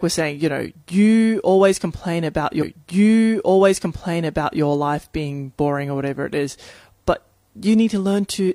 was saying, you know, you always complain about your life being boring or whatever it is, but you need to learn to,